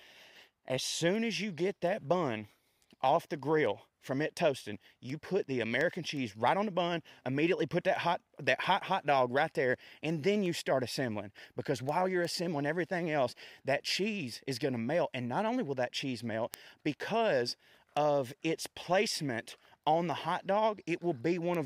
as soon as you get that bun off the grill, from it toasting, you put the American cheese right on the bun, immediately put that hot that hot hot dog right there, and then you start assembling. Because while you're assembling everything else, that cheese is going to melt, and not only will that cheese melt because of its placement on the hot dog, it will be one of